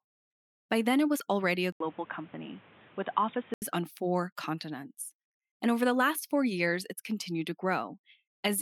By then, it was already a global company with offices on four continents. And over the last four years, it's continued to grow as